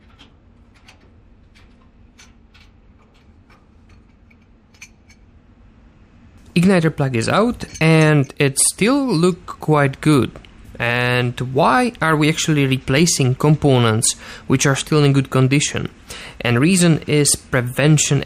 Igniter plug is out and it still look quite good. And why are we actually replacing components which are still in good condition? And reason is prevention